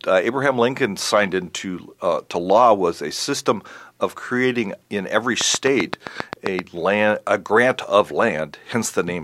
uh, Abraham Lincoln signed into uh, to law was a system of creating in every state a land a grant of land, hence the name